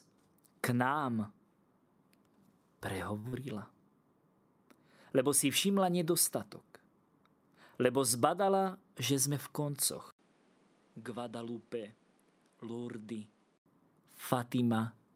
k nám prehovorila? Lebo si všimla nedostatok. Lebo zbadala, že sme v koncoch. Guadalupe, Lourdes, Fatima,